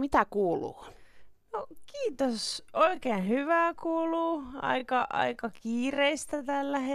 Mitä kuuluu? No, kiitos, oikein hyvää kuuluu. Aika, aika kiireistä tällä